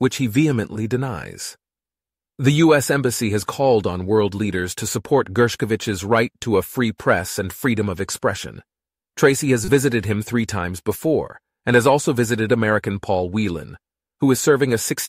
which he vehemently denies. The U.S. Embassy has called on world leaders to support Gershkovich's right to a free press and freedom of expression. Tracy has visited him three times before, and has also visited American Paul Whelan, who is serving a 16